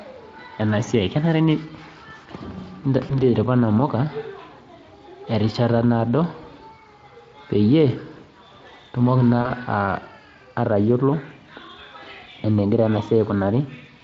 inasiai iletiripa namuka erishata naado pitumoki na atayiolo